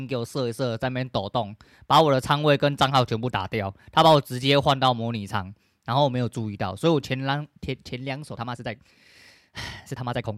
给我射一射，在那边抖动，把我的仓位跟账号全部打掉。他把我直接换到模拟仓，然后我没有注意到，所以我前两前前两手他妈是在，是他妈在空